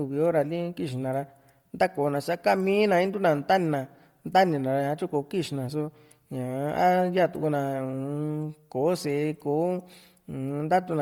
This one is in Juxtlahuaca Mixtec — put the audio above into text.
uvi hora li kixi na ra ntáko na saka mi´na intu na ntaní na ntaní ná tyo kò´o kixi na só ñaa a yaa tu´na kò´o sée ko ntaatu na